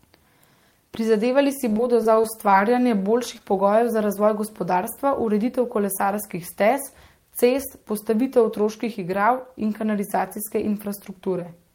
Prizadevali si bodo za ustvarjanje boljših pogojev za razvoj gospodarstva, ureditev kolesarskih stez, cest, postavitev otroških igral in kanalizacijske infrastrukture.